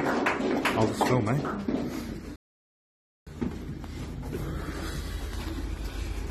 David. Hold still, mate.